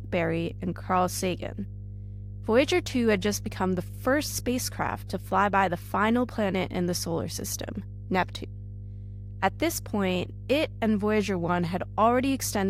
Berry and Carl Sagan. Voyager 2 had just become the first spacecraft to fly by the final planet in the solar system, Neptune. At this point, it and Voyager 1 had already extended